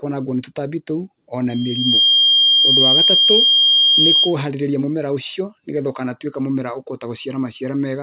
kwanangwo nĩ tũtambi tou, ona mĩrimũ. Ũndũ wa gatatũ, nĩ kũharĩrĩria mũmera ũcio, nĩgetha ũgatuĩka mũmera ũkũhota gũciara maciaro mega,